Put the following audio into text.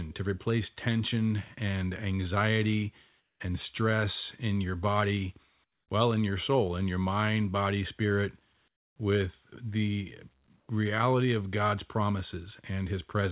to replace tension and anxiety and stress in your body, well, in your soul, in your mind, body, spirit, with the reality of God's promises and His